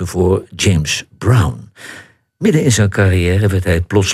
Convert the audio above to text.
voor James Brown. Midden in zijn carrière werd hij plotseling